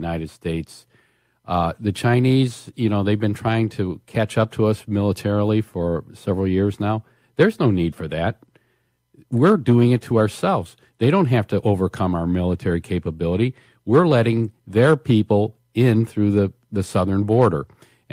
United States. Uh, the Chinese, you know, they've been trying to catch up to us militarily for several years now. There's no need for that. We're doing it to ourselves. They don't have to overcome our military capability. We're letting their people in through the, the southern border.